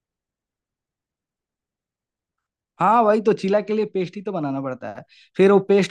हाँ वही तो चीला के लिए पेस्ट ही तो बनाना पड़ता है फिर वो पेस्ट